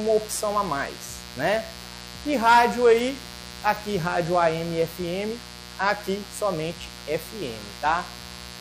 uma opção a mais, né? E rádio aí, aqui rádio AM e FM, aqui somente FM, tá?